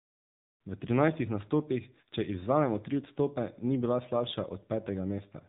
V trinajstih nastopih, če izvzamemo tri odstope, ni bila slabša od petega mesta!